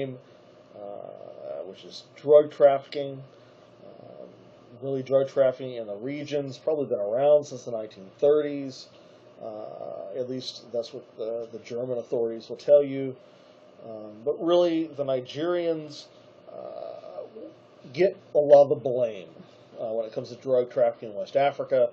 uh, which is drug trafficking. Um, really, drug trafficking in the region's probably been around since the 1930s. Uh, at least that's what the, the German authorities will tell you. Um, but really, the Nigerians uh, get a lot of the blame uh, when it comes to drug trafficking in West Africa.